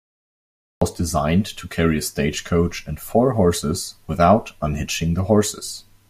was designed to carry a stagecoach and four horses without unhitching the horses.